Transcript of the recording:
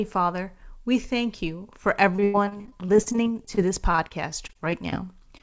Father, we thank you for everyone listening to this podcast right now.